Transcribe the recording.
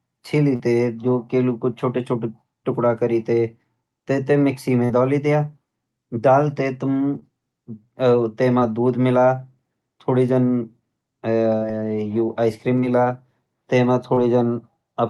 छीली तै केलु का छोटा छोटा टुकडा करी तैं तै थैं मिक्सी म डाली द्या डाली तै तुम तै म दूध मिला थोडी जन आइसक्रीम मिला तै म थोडी जन